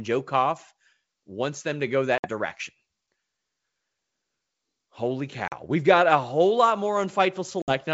Joe Koff wants them to go that direction. Holy cow. We've got a whole lot more on Fightful Select,